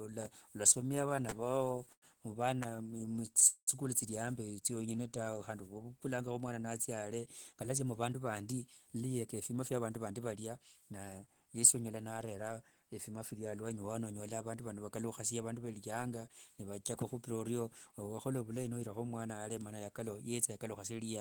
Olasomia vana vao muvana muthisukuli thiliambi thiongone tawe. Handi ovavukulangakho vana nathiale ngaluesie vandu vandi liyeka fima phia vandu vandi valia, na yesi onyola narera ephima philia aluanyi wao nonyola vandu vano vakalukhasie vandu veliyanga nivachaka khupira orio, owakhola vilai noira mwana ale mana yakalukha yetha yakalukhasia